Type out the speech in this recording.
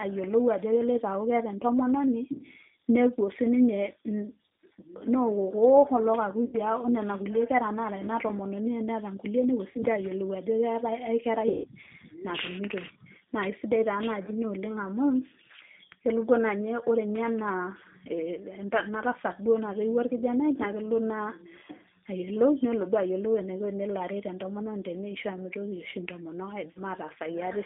ayiolou ajo keeta entomononi , nepuo sininye noo kokoo oloo kakuyiaa onena kulie naata ina tomononi teneeta inkulie , nepuo sininche ayiolou ajo keetae ae kerai natumitoi . Naa kisidai taa naji ina amu kepuo naanye ore ninye anaa ena tasat natoiwuo orkijanai naa kelo ayiolou nelo duoo ayiolou eniko tenelo aret entomononi teneisho amu mitoki oshi intomonok aidim ataasaki ate